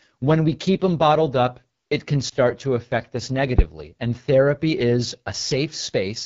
When we keep them bottled up, it can start to affect us negatively. And therapy is a safe space